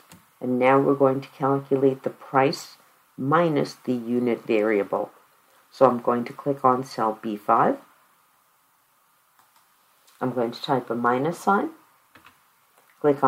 and now we're going to calculate the price minus the unit variable. So I'm going to click on cell B5. I'm going to type a minus sign. Click